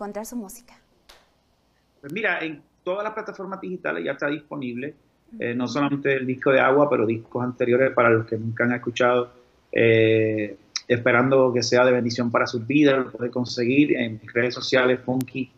encontrar su música? Pues mira, en todas las plataformas digitales ya está disponible, eh, no solamente el disco de agua, pero discos anteriores para los que nunca han escuchado. Eh, esperando que sea de bendición para sus vidas. Lo pueden conseguir en mis redes sociales Funky